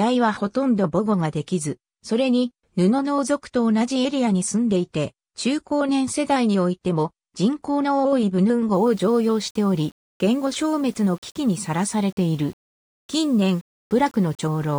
代はほとんど母語ができず、それに、布農族と同じエリアに住んでいて、中高年世代においても人口の多いブヌン語を常用しており、言語消滅の危機にさらされている。近年、部落の長老、